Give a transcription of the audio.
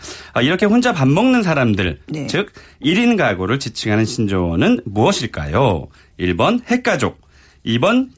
아, 이렇게 혼자 밥 먹는 사람들, 네. 즉 1인 가구를 지칭하는 신조어는 무엇일까요? 1번 핵가족, 2번